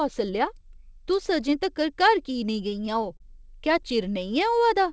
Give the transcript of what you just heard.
कौसल्या, तुस अजें तक्कर घर की नेईं गेइयां ओ? क्या चिर नेईं ऐ होआ दा